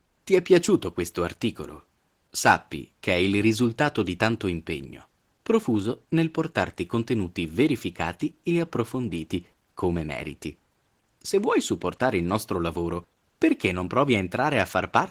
Ti è piaciuto questo articolo? Sappi che è il risultato di tanto impegno, profuso nel portarti contenuti verificati e approfonditi come meriti. Se vuoi supportare il nostro lavoro, perché non provi a entrare a far